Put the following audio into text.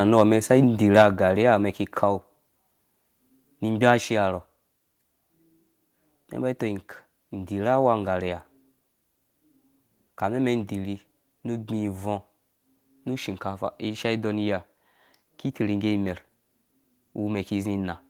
nuwɔ umɛn iki kau ni amgbashia rɔ umɛn ãmba itong iirhi aghɔ unggarhe he ukami umɛn inirhi nu ubiĩ uvɔ̃ nu ushinka fa, sha idɔn iyia, iki itirhu nggeimɛr umɛn iki izi ina